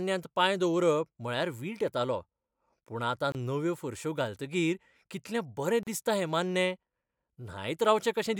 मान्न्यांत पांय दवरप म्हळ्यार वीट येतालो. पूण आतां नव्यो फरश्यो घालतकीर कितलें बरें दिसता हें मान्नें. न्हायत रावचें कशें